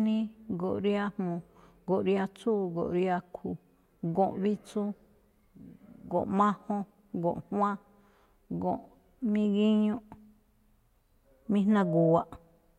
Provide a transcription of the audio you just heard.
go̱nꞌ riajmu̱u̱, go̱nꞌ riatsúu, go̱nꞌ riakhu̱, go̱nꞌ vitsu, go̱nꞌ majun, go̱nꞌ juwan, go̱nꞌ migiñu, mijnagu̱wa̱ꞌ,